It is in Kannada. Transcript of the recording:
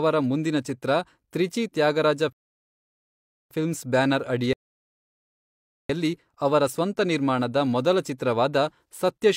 ಅವರ ಮುಂದಿನ ಚಿತ್ರ, ತ್ರಿಚಿ ತ್ಯಾಗರಾಜ ಫಿಲ್ಮ್ಸ್ ಬ್ಯಾನರ್ ಅಡಿಯಲ್ಲಿ ಅವರ ಸ್ವಂತ ನಿರ್ಮಾಣದ ಮೊದಲ ಚಿತ್ರವಾದ,